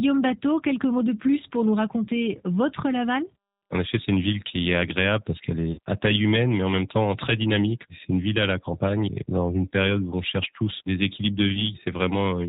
Guillaume Bateau, quelques mots de plus pour nous raconter votre Laval en effet, c'est une ville qui est agréable parce qu'elle est à taille humaine, mais en même temps très dynamique. C'est une ville à la campagne et dans une période où on cherche tous des équilibres de vie, c'est vraiment